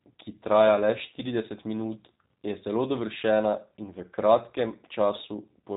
ki traja le štirideset minut, je zelo dovršena in v kratkem času